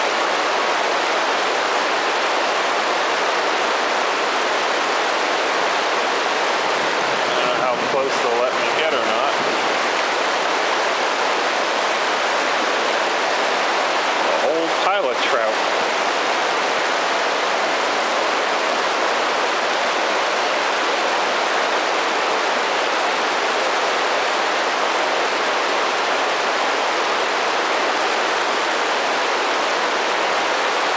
I don't know how close they'll let me get or not.